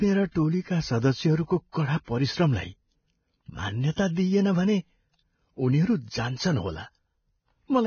मेरा टोलीका सदस्यहरूको कडा परिश्रमलाई मान्यता नदिइएन भने उनीहरू जान्छन् होला। मलाई